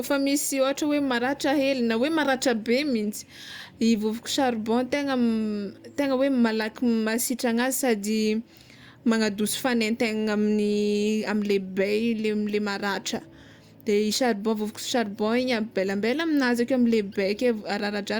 Kôfa misy ôhatra hoe maratra hely na hoe maratra be mintsy i vovoko charbon tegna tegna hoe malaky mahasitrana azy sady magnadotso fanaintainana amle bay amle maratra de i charbon vovoko charbon igny ambelambela aminazy ake amle bay ake araradraraka